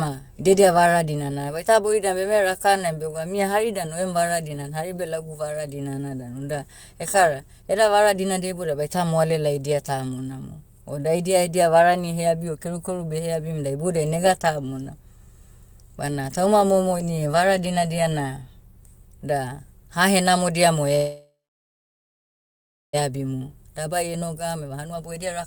ma idedia vara dinana baita boiridiam beme rakanaim begwaum ia hari dan oiem vara dinan hari beh lagu vara dinana danu da, ekara, eda vara dinadia iboudiai baita moale laidia tamona mo. O daidia edia varani eheabi o kerukeru beheabim da iboudiai nega tamona. Bana tauma momo ini vara dinadia na, da, hahenamodia mo eabimu. Dabai enogam eva hanuaboi edia raka